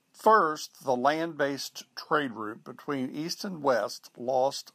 First, the land based trade route between east and west lost